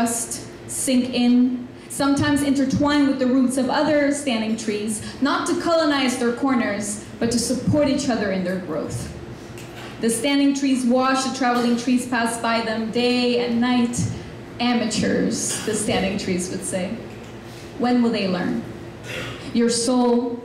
adjust, sink in, sometimes intertwined with the roots of other standing trees, not to colonize their corners, but to support each other in their growth. The standing trees wash, the traveling trees pass by them day and night. Amateurs, the standing trees would say. When will they learn? Your soul,